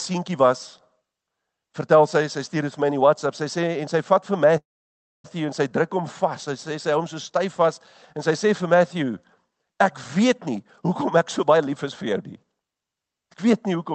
seentjie was, vertel sy sy stuur dit vir my in die WhatsApp. Sy sê en sy vat vir Matthew en sy druk hom vas. Sy sê sy hou hom so styf vas en sy sê vir Matthew, ek weet nie hoekom ek so baie lief is vir jou nie. Ek weet nie hoekom